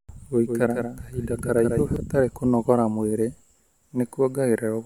Gũikara kahinda karaihu hatari kũnogora mwĩri nĩ kuongagĩrĩra